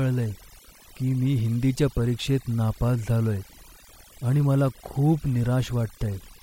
कळलंय की मी हिंदीच्या परीक्षेत नापास झालोय आणि मला खूप निराश वाटतंय.